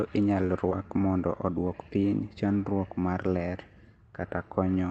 inyalo rwak mondo odwok piny chandruok mar ler kata konyo